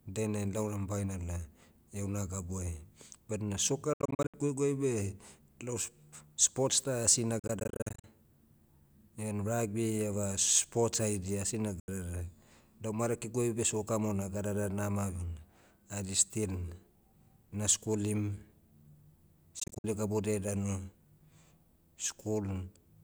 Daina lauram bainala, heuna gabuai. Badina soccer lau marakueguai beh, lau, sports ta asina gadara, en rugby eva sports haidia asina gadara. Lau marakiguai beh soccer mo nagadara nama buna, hari still, na skulim. Sikuli gabudiai danu, school,